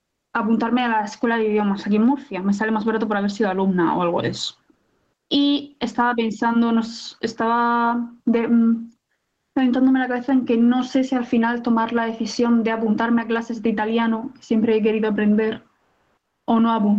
apuntarme a la escuela de idiomas aquí en Murcia, me sale más barato por haber sido alumna o algo de eso. Y estaba pensando, nos, estaba de- mm, aventándome la cabeza en que no sé si al final tomar la decisión de apuntarme a clases de italiano, que siempre he querido aprender, o no